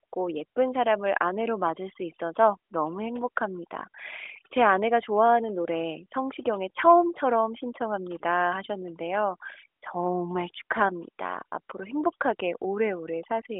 예쁜 사람을 아내로 맞을 수 있어서 너무 행복합니다. 제 아내가 좋아하는 노래 성시경의 처음처럼 신청합니다 하셨는데요. 정말 축하합니다. 앞으로 행복하게 오래오래 사세요.